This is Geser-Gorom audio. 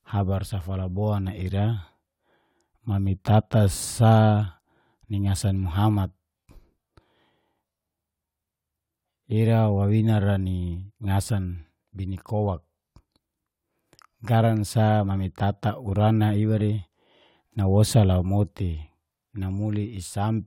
habar sa falabon sa ira. Mami tata sa, ni ngasan muhammad. Ira wawina ra ni ngasan bini koak, garan sa mami tata urana iwa ri nawosa lau moti, namuli sampe